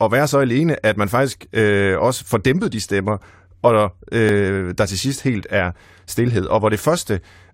og være så alene, at man faktisk øh, også får dæmpet de stemmer, og der, øh, der til sidst helt er stillhed. Og hvor det første,